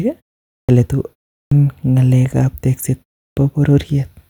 cheletu en ngalekap tekseet nepo pororyeet